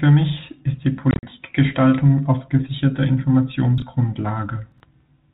für mich ist die Politikgestaltung auf gesicherter Informationsgrundlage.